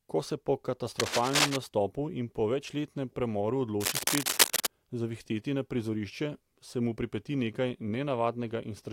Ko se po katastrofalnem nastopu in po večletnem premoru odloči spet zavihteti na prizorišče, se mu pripeti nekaj nenavadnega in